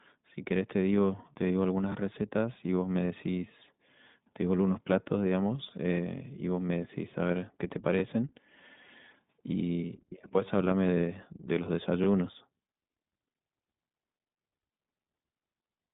si querés te digo, te digo algunas recetas y vos me decís, te digo algunos platos, digamos, eh, y vos me decís a ver qué te parecen y, y después háblame de, de los desayunos.